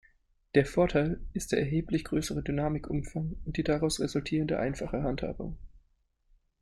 Der Vorteil ist der erheblich größere Dynamikumfang und die daraus resultierende einfache Handhabung.